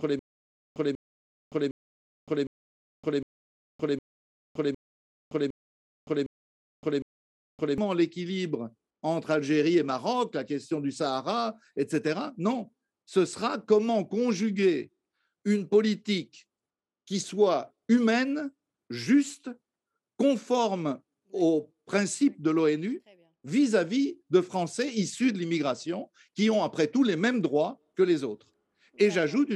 seulement l'équilibre entre Algérie et Maroc, la question du Sahara, etc. Non, ce sera comment conjuguer une politique qui soit humaine, juste, conforme aux principes de l'ONU vis-à-vis de Français issus de l'immigration qui ont après tout les mêmes droits que les autres. Et j'ajoute